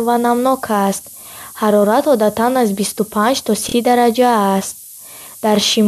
ва намнок аст, ҳарорат одатан аз бисту панҷ то сӣ дараҷа аст. Дар